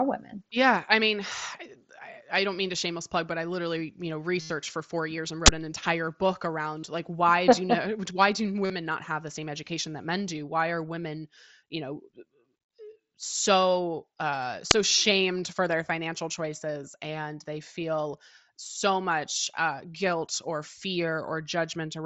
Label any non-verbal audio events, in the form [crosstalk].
women yeah i mean I don't mean to shameless plug, but I literally, you know, researched for four years and wrote an entire book around like why do you know [laughs] why do women not have the same education that men do? Why are women, you know, so uh so shamed for their financial choices and they feel so much uh, guilt or fear or judgment